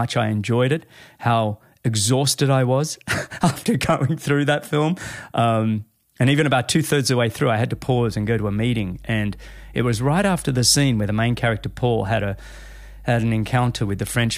much I enjoyed it, how exhausted I was after going through that film. Um, and even about two thirds of the way through, I had to pause and go to a meeting. And it was right after the scene where the main character Paul had a had an encounter with the Frenchman,